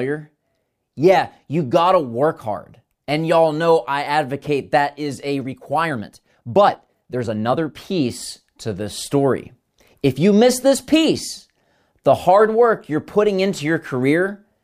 familiar? Yeah, you gotta work hard. And y'all know I advocate that is a requirement. But there's another piece to this story. If you miss this piece, the hard work you're putting into your career